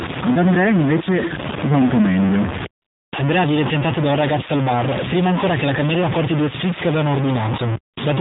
Ad Andrea invece va un po' meglio. Andrea viene piantato da un ragazzo al bar, prima ancora che la cameriera porti due spritz che avevano ordinato. Dopo